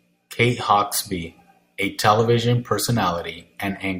Kate Hawkesby, a television personality and